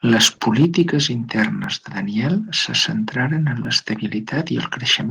Les polítiques internes de Daniel se centraren en l'estabilitat i el creixement